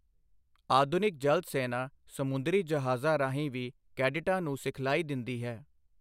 ਆਧੁਨਿਕ ਜਲ ਸੈਨਾ ਸਮੁੰਦਰੀ ਜਹਾਜ਼ਾਂ ਰਾਹੀਂ ਵੀ ਕੈਡਿਟਾਂ ਨੂੰ ਸਿਖਲਾਈ ਦਿੰਦੀ ਹੈ।